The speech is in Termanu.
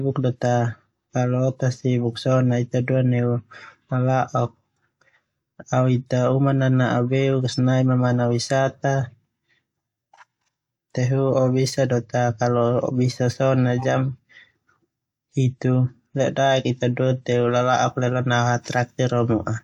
do ta? Kalau o ta sibuk so na ita dua teu lala'ok. Au ita uma nana'ak beuk nai nai maman wisata kira-kira o bisa di ta kalau bisa so na jam hitu ita dua la'o leo.